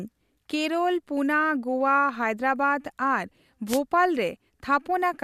ᱠᱮᱨᱚᱞ, ᱯᱩᱱᱟ, ᱜᱳᱣᱟ, ᱦᱟᱭᱫᱨᱟᱵᱟᱫᱽ, ᱟᱨ ᱵᱷᱳᱯᱟᱞ ᱨᱮ ᱛᱷᱟᱯᱚᱱ